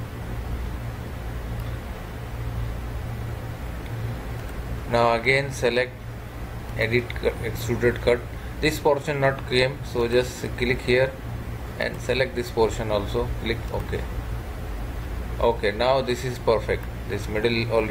now again select edit extruded cut this portion not came so just click here and select this portion also click ok okay now this is perfect this middle already